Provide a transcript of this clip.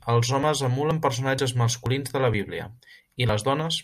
els homes emulen personatges masculins de la Bíblia, i les dones,